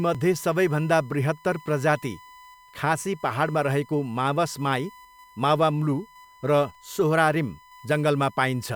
तीमध्ये सबैभन्दा बृहत्तर प्रजाति खासी पाहाडमा रहेको मावसमाई, मावम्लुह र सोहरारिम जङ्गलमा पाइन्छ।